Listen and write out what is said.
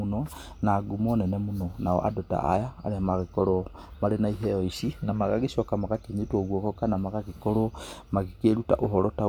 mũno, na ngumo nene mũno. Nao Andũ ta aya, arĩa magĩkorwo marĩ na iheo ici, na magagĩcoka magagĩkĩnyitwo guoko, kana magagĩkorwo magĩkĩruta ũhoro ta